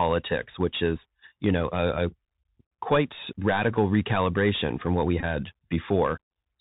politics, which is you know a, a quite radical recalibration from what we had before,